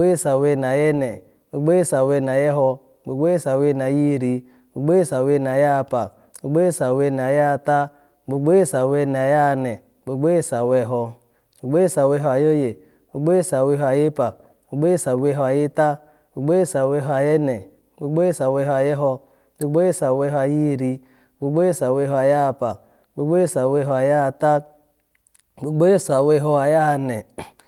oye sawene ayene, gbogbo oye sawene ayeho, gbogbo oye sawene ayihiri, gbogbo oye sawene ayahapa, gbogbo oye sawene ayahata, gbogbo oye sawene ayahane, gbogbo oye saweho, gbogbo oye saweho ayoye, gbogbo oye saweho ayepa, gbogbo oye saweho ayeta, gbogbo oye saweho ayene, gbogbo oye saweho ayeho, gbogbo oye saweho ayihiri, gbogbo oye saweho ayahapa, gbogbo oye saweho ayahata, gbogbo oye saweho ayahane,